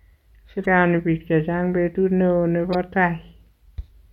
Sherekeoni biik che chang betut ne oo ne bo tai.